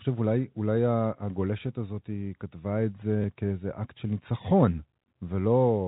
חושב אולי, אולי הגולשת הזאת כתבה את זה כאיזה אקט של ניצחון. ולא